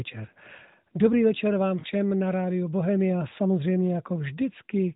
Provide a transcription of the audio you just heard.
večer. Dobrý večer vám všem na rádiu Bohemia, samozřejmě jako vždycky